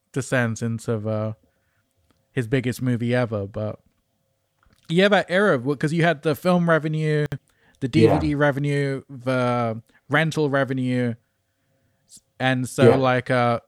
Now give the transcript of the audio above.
descends into the, his biggest movie ever. But yeah, that era, because you had the film revenue, the DVD yeah. revenue, the rental revenue. And so, yeah. like, a uh,